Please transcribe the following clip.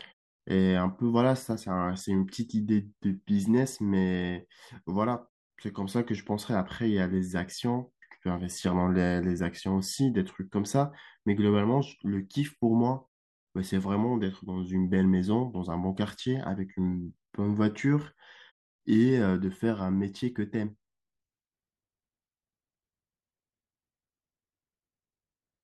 Et un peu, voilà, ça, c'est un- c'est une petite idée de business, mais voilà, c'est comme ça que je penserais. Après, il y a les actions, tu peux investir dans les, les actions aussi, des trucs comme ça. Mais globalement, je- le kiff pour moi, ben, c'est vraiment d'être dans une belle maison, dans un bon quartier, avec une bonne voiture et euh, de faire un métier que t'aimes.